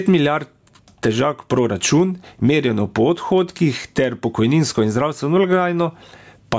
milijard težak proračun, merjeno po odhodkih, ter pokojninsko in zdravstveno blagajno pa